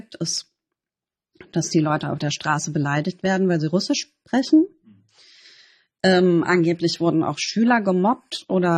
gibt, ist, dass die Leute auf der Straße beleidigt werden, weil sie Russisch sprechen. Ähm, angeblich wurden auch Schüler gemobbt oder